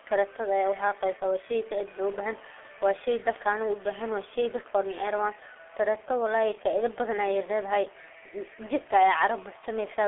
ku habboon koritaanka galleyda sida gobolka Shabeellaha Hoose. Galleyda, oo ka mid ah dalagyada ugu muhiimsan ee cuntada iyo dhaqaalaha, waxay bislaataa